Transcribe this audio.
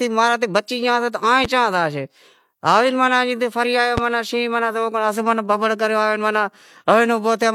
بار بچی گیا تو ہائیں چاں زاشیں؟ آوے ناں شینہں پھری آیو ببڑ کرے